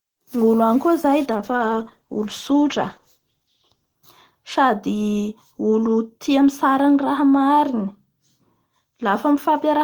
Gnolo agny koa zay dafa olo tsotra sady olo tia mitsara ny raha marina sady lafa mifamiarahaba